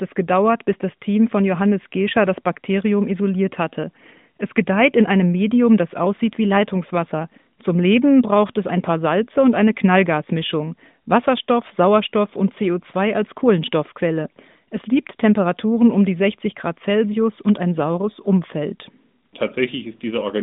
es gedauert, bis das Team von Johannes Gescher das Bakterium isoliert hatte. Es gedeiht in einem Medium, das aussieht wie Leitungswasser. Zum Leben braucht es ein paar Salze und eine Knallgasmischung. Wasserstoff, Sauerstoff und CO2 als Kohlenstoffquelle. Es liebt Temperaturen um die 60 Grad Celsius und ein saures Umfeld. Tatsächlich ist dieser